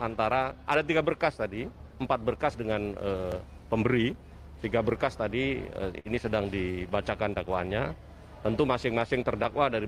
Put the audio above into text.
antara ada tiga berkas tadi, empat berkas dengan eh, pemberi, tiga berkas tadi eh, ini sedang dibacakan dakwaannya. Tentu masing-masing terdakwa dari